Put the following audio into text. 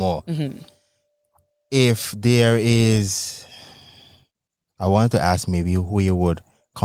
more. Mm-hmm. If there is, I wanted to ask maybe who you would